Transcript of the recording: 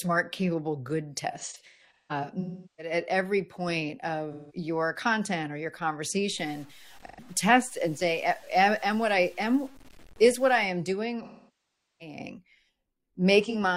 smart, capable, good test, uh, meaning that at every point of your content or your conversation, test and say, am, am what I am is what I am doing saying, making